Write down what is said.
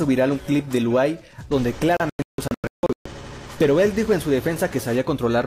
viral un clip de Luai donde claramente usa no recoil, pero él dijo en su defensa que sabía controlar